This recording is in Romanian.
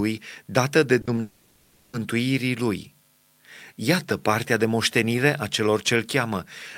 lui, dată de Dumnezeul mântuirii lui. Iată partea de moștenire a celor ce-l cheamă,